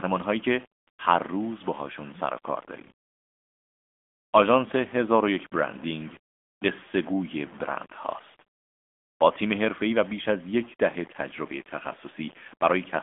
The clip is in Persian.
قهرمان هایی که هر روز باهاشون سر و کار داریم آژانس هزار و یک برندینگ قصهگوی برند هاست با تیم حرفه‌ای و بیش از یک دهه تجربه تخصصی برای کسب